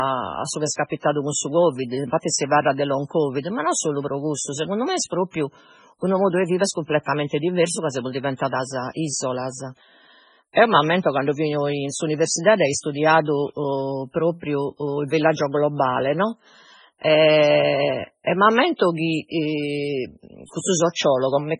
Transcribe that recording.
a su chi est capitadu puru cun su Covid, infattis si faeddat de long Covid, ma non solu pro cussu, segundu me est propriu unu modu 'e vivere cumpletamente diversu ca semus diventadas isolas, eo m'ammento chi cando fio in s'universidade aio istudiadu propriu u il villaggio globale no, e m'ammento chi custu sociologo Mc